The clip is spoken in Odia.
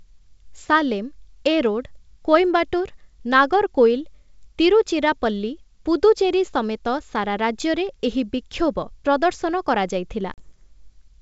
ସାଲେମ, ଏରୋଡ଼, କୋଏମ୍ବାଟୁର, ନାଗରକୋଇଲ, ତିରୁଚିରାପଲ୍ଲୀ, ପୁଦୁଚେରୀ ସମେତ ସାରା ରାଜ୍ୟରେ ଏହି ବିକ୍ଷୋଭ ପ୍ରଦର୍ଶନ କରାଯାଇଥିଲା ।